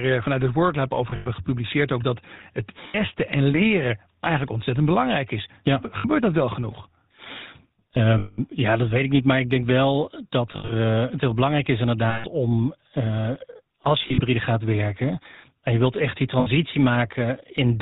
vanuit het WorkLab over hebben gepubliceerd ook dat het testen en leren eigenlijk ontzettend belangrijk is. Ja. Gebeurt dat wel genoeg? Ehm, ja, dat weet ik niet. Maar ik denk wel dat er, eh, het heel belangrijk is inderdaad om... Eh, als je hybride gaat werken... en je wilt echt die transitie maken in